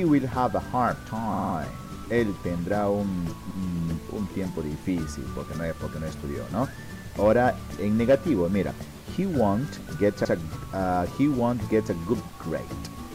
will have a hard time. Él tendrá un, tiempo difícil porque no, porque no estudió, ¿no? Ahora, en negativo, mira, He won't get a, uh, he get a good grade.